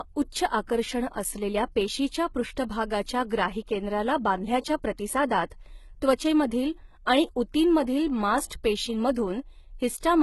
उच्च आकर्षण असलेल्या पेशीच्या पृष्ठभागाच्या ग्राहीकेंद्राला बांधल्याच्या प्रतिसादात त्वचेमधील आणि ऊतींमधील मास्ट पेशींमधून हिस्टामाइन